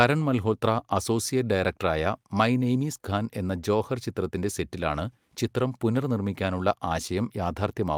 Karan Malhotra associate ഡയറക്ടറായ my name is Khan എന്ന ജോഹർ ചിത്രത്തിൻ്റെ സെറ്റിലാണ് ചിത്രം പുനർനിർമ്മിക്കാനുള്ള ആശയം യാഥാർത്ഥ്യമാവുന്നത്.